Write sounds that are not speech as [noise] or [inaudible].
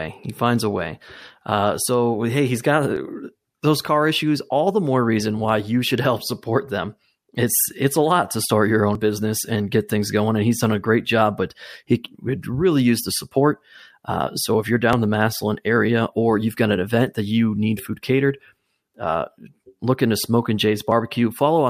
way. He finds a way. Uh, so hey, he's got uh, those car issues. All the more reason why you should [laughs] help support them. It's it's a lot to start your own business and get things going, and he's done a great job. But he would really use the support. Uh, so if you're down the Massillon area or you've got an event that you need food catered, uh, look into Smokin' Jay's Barbecue. Follow on